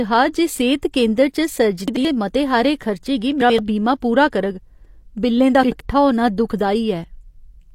हा जे सेह्त केंदर च सर्जरी दे मते हारे खर्चें गी मेरा बीमा पूरा करग। बिल्लें दा कट्ठा होना दुखदाई ऐ।